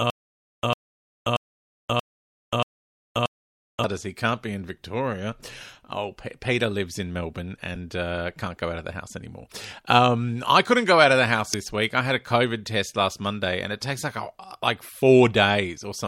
TARDIS. He can't be in Victoria oh, P- Peter lives in Melbourne and uh, can't go out of the house anymore. Um, I couldn't go out of the house this week. I had a COVID test last Monday, and it takes like a, like four days or